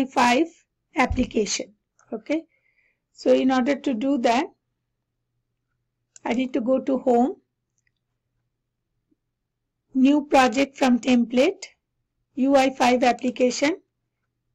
application. Okay. So in order to do that, I need to go to home new project from template, UI5 application.